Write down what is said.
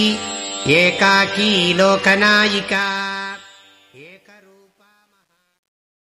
एकाकी लोकनायिका एकरूपा महारूपा